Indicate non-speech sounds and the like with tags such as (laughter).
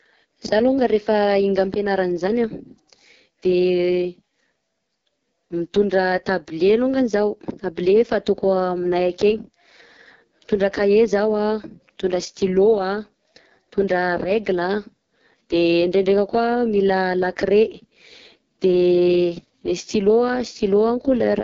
Zaho longany rega hinga am-penarana zany de mitondra tablier longany zaho, tablier fataoko aminay akegny, mitondra cahier zaho a, mitondra stylo, mitondra regle a, de ndraindraika ko za mila lakre de (hesitation) le stylo, stylo en couleur.